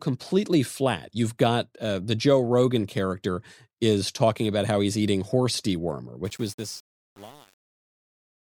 completely flat. You've got uh, the Joe Rogan character is talking about how he's eating horse dewormer, which was this lie pushed by CNN,